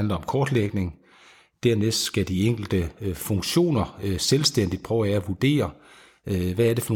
handler om kortlægning, Dernæst skal de enkelte øh, funktioner øh, selvstændigt prøve at vurdere, øh, hvad er det for